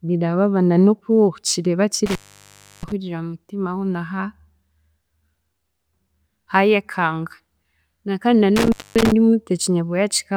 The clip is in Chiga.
birababa na n'obu waakukireeba kiri orahurira omu mutima hoona ha haayekanga. Kandi ndi muto ekinyabwoya